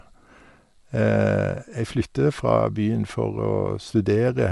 Jeg flytta fra byen for å studere.